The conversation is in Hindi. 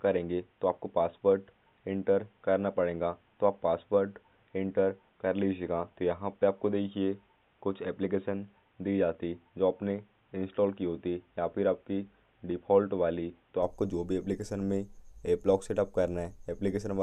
करेंगे तो आपको पासवर्ड इंटर करना पड़ेगा तो आप पासवर्ड इंटर कर लीजिएगा तो यहाँ पे आपको देखिए कुछ एप्लीकेशन दी जाती जो आपने इंस्टॉल की होती या फिर आपकी डिफ़ॉल्ट वाली तो आपको जो भी एप्लीकेशन में एप लॉक सेटअप करना है एप्लीकेशन